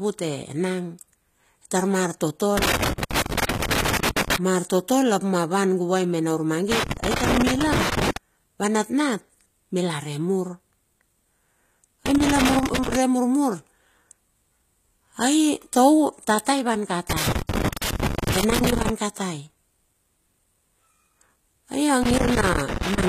enang, tar mua artotol, mua artotol ap mua van guvai mena ur magit ai tar mila, ava natnat mila re mur ai mila re murmur, ai tou tata ivan katai, enang ivan katai, ai a ngir na